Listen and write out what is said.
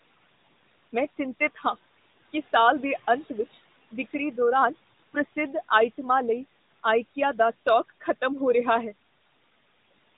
ਮੈਂ ਚਿੰਤਤ ਹਾਂ ਕੀ ਸਾਲ ਦੇ ਅੰਤ ਵਿੱਚ ਵਿਕਰੀ ਦੌਰਾਨ ਪ੍ਰਸਿੱਧ ਆਈਟਮਾਂ ਲਈ ਆਈਕੀਆ ਦਾ ਸਟਾਕ ਖ਼ਤਮ ਹੋ ਰਿਹਾ ਹੈ।